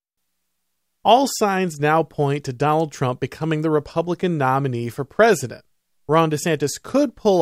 All signs now point to Donald Trump becoming the Republican nominee for president. Ron DeSantis could pull